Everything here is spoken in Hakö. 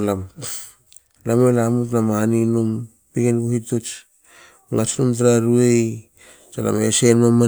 wulam. Lame lamu batna mani num pige nugu hitots ngats num tra ruei lame sei nma man